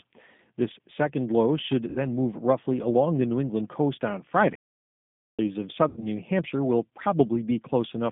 This second low should then move roughly along the New England coast on Friday. valleys of southern New Hampshire will probably be close enough